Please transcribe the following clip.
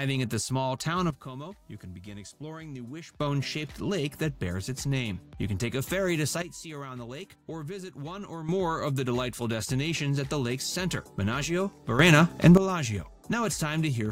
at the small town of Como, you can begin exploring the wishbone-shaped lake that bears its name. You can take a ferry to sightsee around the lake, or visit one or more of the delightful destinations at the lake's center, Menaggio, Varenna, and Bellagio. Now it's time to hear